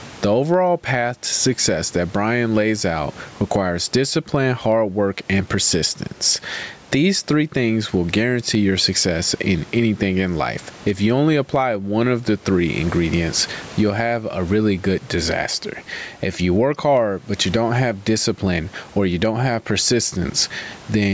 The overall path to success that Brian lays out requires discipline, hard work, and persistence. These three things will guarantee your success in anything in life. If you only apply one of the three ingredients, you'll have a really good disaster. If you work hard, but you don't have discipline or you don't have persistence, then